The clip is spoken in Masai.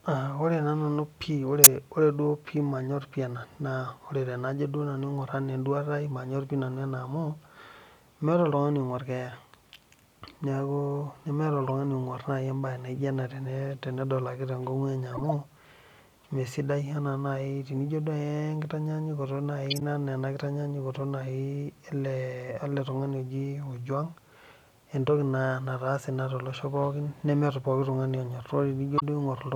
Ore taa nanu manyor ena pii amu tenaing'or nanu ena enduata ai manyor nanu pii amu meeta oltung'ani onyor keeta neeku nemeeta oltung'ani onguar embae naijio ena tenedol ake tee nkongu enye amu mesidai tenijo naaji tee nkitanyayukoto naaji ele tung'ani ojuag entoki Nastase too losho pookin tenijo naaji aing'or